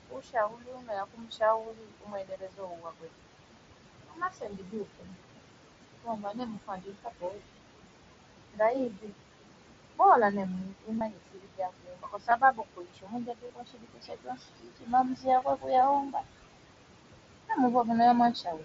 ngataushauli mwe kumshauli mwendelezo wakwe, namasendi juu kumu kwamba nendi mfande toputu, ngaivi bora ne manya siri nekuumba kwa sababu kuisha moja nde tu kushilikisha jonstichi maamuzi yakwe kuyaomba namuvovu kuna manshauri